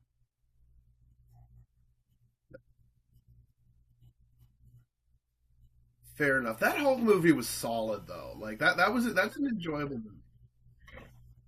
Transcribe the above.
fair enough. That whole movie was solid though. Like that that was that's an enjoyable movie.